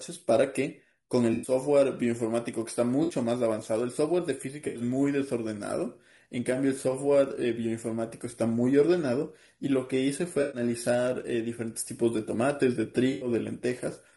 baches para que con el software bioinformático que está mucho más avanzado, el software de física muy desordenado. En cambio, el software eh, bioinformático está muy ordenado y lo que hice fue analizar eh, diferentes tipos de tomates, de trigo, de lentejas